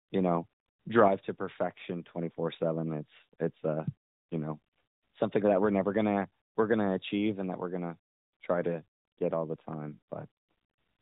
you know, drive to perfection 24/7. It's it's uh, you know, something that we're never gonna we're gonna achieve and that we're gonna try to get all the time. But